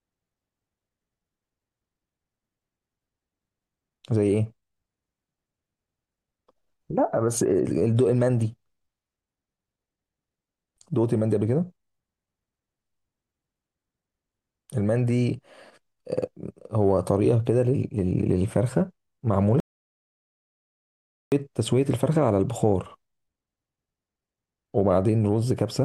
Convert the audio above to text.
زي ايه لا بس ال- الدوق المندي دوقت المندي قبل كده المندي آه، هو طريقه كده لل- لل- للفرخه معموله تسويه تسويه الفرخه على البخار وبعدين رز كبسه